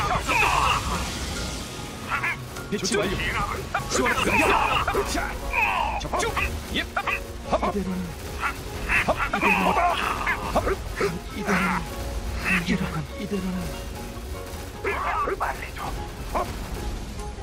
빛이 음! 음! 완료. 지원 공격. 음! 접촉. 예. 이대로는 이대로는 이대로는 이대로는